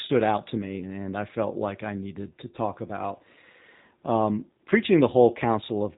stood out to me, and, I felt like I needed to talk about um, preaching the whole counsel of